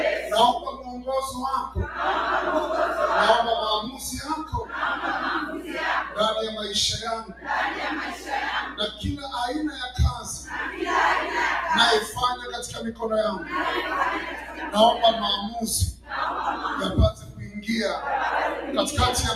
Naomba mwongozo wako, naomba maamuzi yako ndani ya maisha yangu na kila aina ya kazi naifanya katika mikono yangu, naomba maamuzi